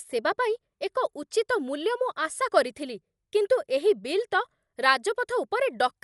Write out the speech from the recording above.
ସେବା ପାଇଁ ଏକ ଉଚିତ ମୂଲ୍ୟ ମୁଁ ଆଶା କରିଥିଲି, କିନ୍ତୁ ଏହି ବିଲ୍ ତ ରାଜପଥ ଉପରେ